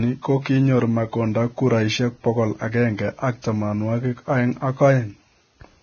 kokinyor makonda kurainik bokol agenge ak tamanwagik aeng ak aeng.